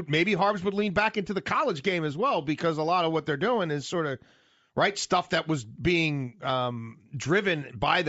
would, maybe Harbs would lean back into the college game as well because a lot of what they're doing is sort of right stuff that was being um, driven by the